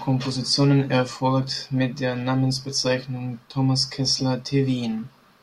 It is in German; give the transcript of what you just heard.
Kompositionen erfolgt mit der Namensbezeichnung "Thomas Kessler-Teveen".